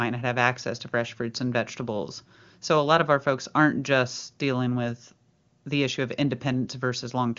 might not have access to fresh fruits and vegetables. So, a lot of our folks aren't just dealing with the issue of independence versus long